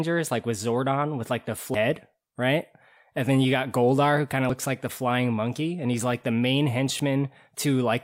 Rangers, like with Zordon with like the floating head, right? And then you got Goldar, who kind of looks like the flying monkey, and he's like the main henchman to like